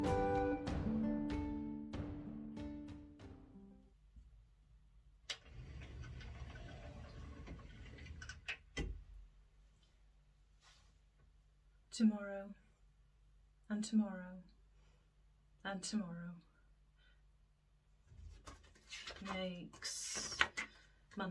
tomorrow, and tomorrow, and tomorrow makes Monday,